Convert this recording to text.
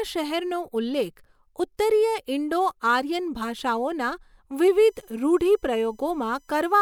શહેરનો ઉલ્લેખ ઉત્તરીય ઇન્ડો આર્યન ભાષાઓના વિવિધ રૂઢિપ્રયોગોમાં